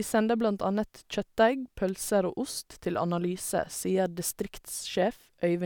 sender blant annet kjøttdeig, pølser og ost til analyse, sier distriktssjef Øivind